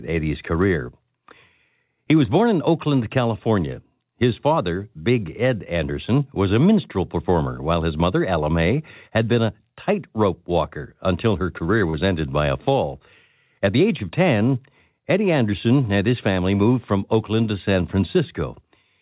at Eddie's career. He was born in Oakland, California. His father, Big Ed Anderson, was a minstrel performer, while his mother, Ella May, had been a tightrope walker until her career was ended by a fall. At the age of 10, Eddie Anderson and his family moved from Oakland to San Francisco.